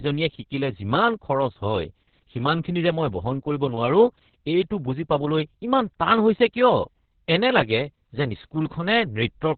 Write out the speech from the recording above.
শিকিলে যিমান খৰচ হয় সিমানখিনি যে মই বহন কৰিব নোৱাৰো এইটো বুজি পাবলৈ ইমান টান হৈছে কিয়? এনে লাগে যেন স্কুলখনে নৃত্যৰ